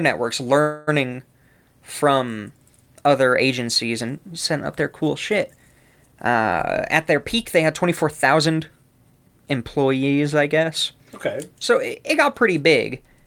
networks, learning from other agencies and setting up their cool shit. Uh, at their peak, they had twenty four thousand employees, I guess. Okay. So it, it got pretty big.